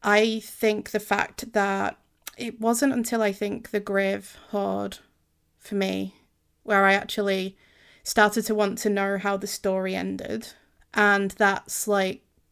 I think the fact that it wasn't until I think the Grave Horde for me where I actually started to want to know how the story ended. And that's like